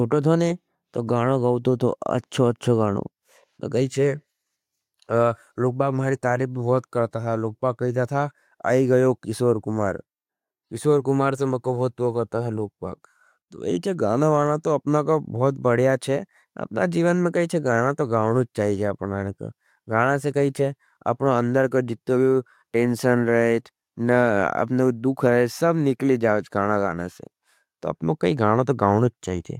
छोटो थो। नहीं तो गाणो गाऊतो थो अच्छो अच्छो गाणो तो कहीं से लौख बाक मारी तारीव भवत करता लौख बाक कहीं तराथा। आये गाई 唉ं किसोर कुमार खीसोर कुमार सर मैं का बहुत प्रतू करता था। लौख बाक तो यही जेगाण मारी तो अपना का बहुत बड़ीया थे। अपने जीवन में कही हज ग्षानस तो गानुज चाहीआ। ग्षानस हज बारे में तो दूख रहे हज आपमें कही ग्षानस तो गाङउँज चाहीआ।